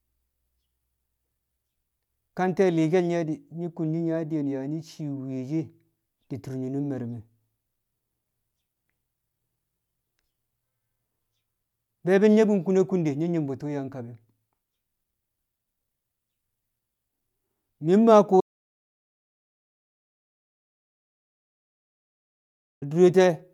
ka te̱e̱ li̱i̱kel ye̱ di̱, nyi̱ kung yaa diyen yaa cii she̱ mwi̱ye̱ she̱ di̱ tur nyinum me̱ru̱m e. Be̱e̱bil nye̱ di̱ kun kung de nyi̱ nyi̱mki̱n tu̱u̱ yang kabe mi̱ ma ku̱u̱ra adur te̱e̱